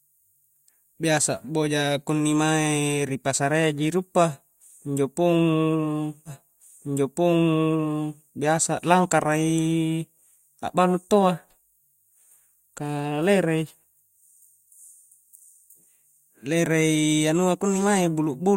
a'boja kunni mae ri pasarayya ji ri uppa, injo pung biasa langkara i a'balu taua ka lerei lerei anua kunni mae bulu'bulu'a.